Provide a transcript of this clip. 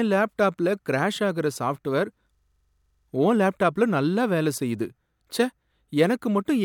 என் லேப்டாப்ல கிராஷ் ஆகுற சாஃப்ட்வேர் உன் லேப்டாப்ல நல்லா வேலை செய்யுது, ச்சே எனக்கு மட்டும்